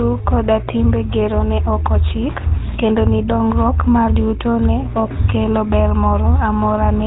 koda timbe gero ne ok ochik, kendo ni dongruok mar yuto ne ok okelo ber moro amora ne